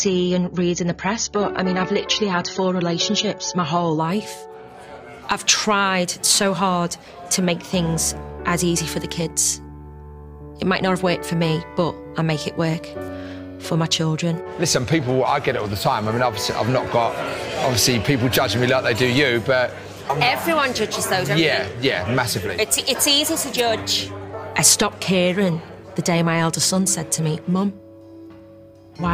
see and read in the press, but I mean, I've literally had four relationships my whole life. I've tried so hard to make things as easy for the kids. It might not have worked for me, but I make it work for my children. Listen, people, I get it all the time. I mean, obviously, I've not got, obviously, people judging me like they do you, but. Everyone judges, those. don't yeah, Yeah, yeah, massively. It's, it's easy to judge. I stopped caring the day my elder son said to me, Mum, why